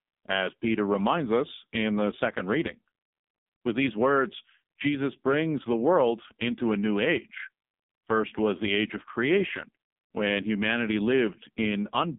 as Peter reminds us in the second reading. With these words, Jesus brings the world into a new age. First was the age of creation, when humanity lived in